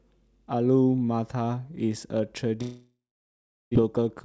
Alu Matar IS A Traditional Local